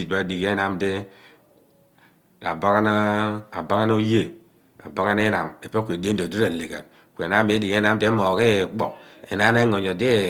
adoghi ehaam di rabaghan raba ghan oye rabaghan ihnami epe ku edien di oid r'ahle ghan ki ehnam mo edighi ehnam di emoogh akpo enaam engo nyodi